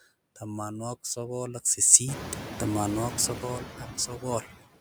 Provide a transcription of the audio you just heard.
Tamanwogik sogol ak sisiit, tamanwogik sogol ak sogol,